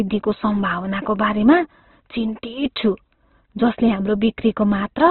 वृद्धिको सम्भावनाको बारेमा चिन्तित छु जसले हाम्रो बिक्रीको मात्रा